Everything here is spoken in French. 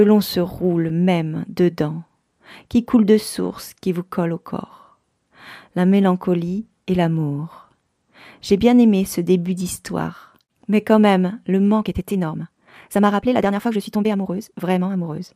l'on se roule même dedans, qui coule de source, qui vous colle au corps. La mélancolie et l'amour. J'ai bien aimé ce début d'histoire, mais quand même le manque était énorme. Ça m'a rappelé la dernière fois que je suis tombée amoureuse, vraiment amoureuse.